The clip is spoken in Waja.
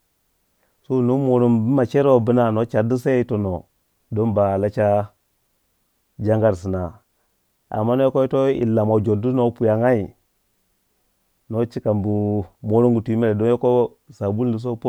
so no moroni bma cer wa bna to chardi sei yitono don ba lacha jangar sina amma yokoyito yi lamango jor di no pwiyangai, no cikanmbu morong twi mere don yoko sabul ni sopo